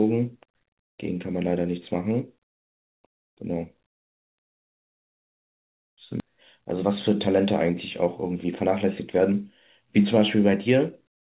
gezogen, gegen kann man leider nichts machen. Genau. Es Also was für Talente eigentlich auch irgendwie vernachlässigt werden. Wie zum Beispiel bei dir.